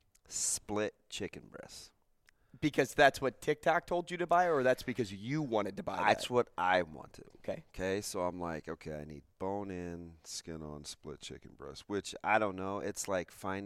split chicken breasts. Because that's what TikTok told you to buy, or that's because you wanted to buy. That? That's what I wanted. Okay. Okay. So I'm like, okay, I need bone in, skin on, split chicken breast. Which I don't know. It's like finding